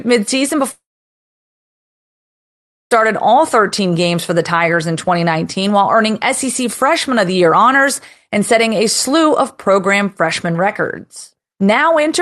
midseason before started all 13 games for the Tigers in 2019 while earning SEC Freshman of the Year honors and setting a slew of program freshman records. Now enter